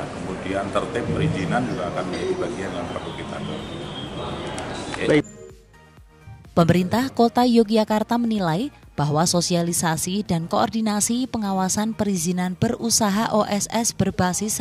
kemudian tertib perizinan juga akan menjadi bagian yang perlu kita dorong. Okay. Pemerintah Kota Yogyakarta menilai bahwa sosialisasi dan koordinasi pengawasan perizinan berusaha OSS berbasis